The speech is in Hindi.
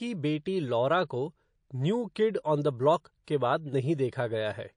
बेटी लौरा को "new kid on the block" के बाद नहीं देखा गया है।